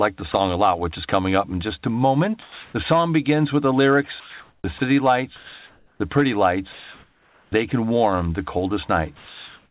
like the song a lot, which is coming up in just a moment. The song begins with the lyrics The city lights, the pretty lights, they can warm the coldest nights.